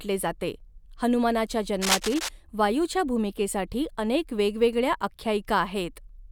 म्हटले जाते, हनुमानाच्या जन्मातील वायूच्या भूमिकेसाठी अनेक वेगवेगळ्या आख्यायिका आहेत.